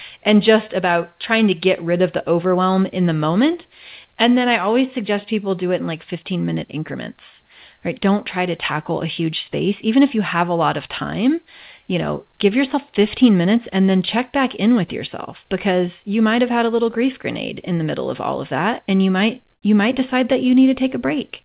and just about trying to get rid of the overwhelm in the moment. And then I always suggest people do it in like 15 minute increments, right? Don't try to tackle a huge space. Even if you have a lot of time, you know, give yourself 15 minutes and then check back in with yourself because you might have had a little grief grenade in the middle of all of that. And you might, you might decide that you need to take a break